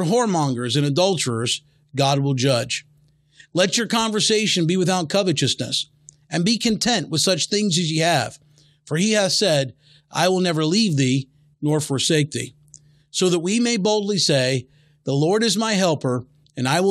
whoremongers and adulterers God will judge. Let your conversation be without covetousness, and be content with such things as ye have. For he hath said, I will never leave thee nor forsake thee. So that we may boldly say, The Lord is my helper, and I will